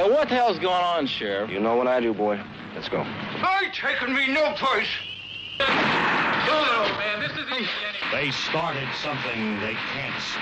what the hell's going on, Sheriff? You know what I do, boy. Let's go. I ain't taking me no place. man. This is They started something they can't stop.